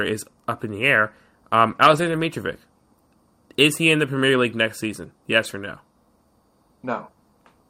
is up in the air. Um, Alexander Mitrovic. Is he in the Premier League next season? Yes or no? No.